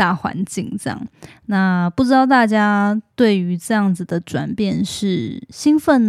大环境，这样。那不知道大家。对于这样子的转变是兴奋